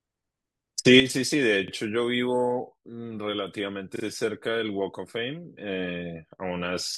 Sí, sí, sí, de hecho yo vivo mm, relativamente cerca del Walk of Fame, eh, a unas